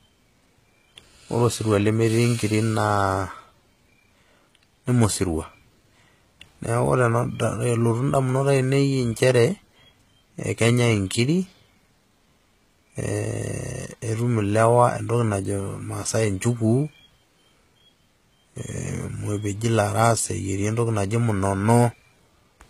ore osirua lemetii nkirik naa neme osirua. Neeku ore elotu indamunot ainei injere, ekenyai inkiri, etum ilewa entoki najo irmaasai inchuguu, epeji laras, eyieri entoki naji munono.